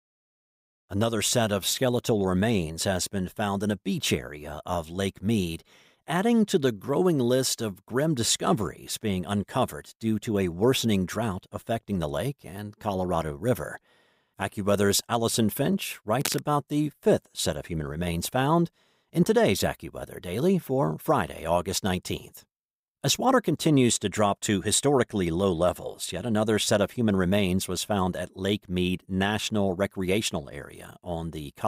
Another set of skeletal remains has been found in a beach area of Lake Mead, adding to the growing list of grim discoveries being uncovered due to a worsening drought affecting the lake and Colorado River. AccuWeather's Allison Finch writes about the fifth set of human remains found in today's AccuWeather Daily for Friday, August 19th. As water continues to drop to historically low levels, yet another set of human remains was found at Lake Mead National Recreational Area on the